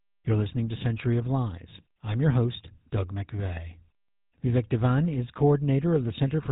You're listening to Century of Lies. I'm your host, Doug McVay. Vivek Divan is coordinator of the Center for